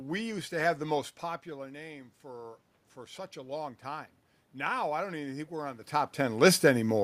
we used to have the most popular name for for such a long time. Now I don't even think we're on the top ten list anymore.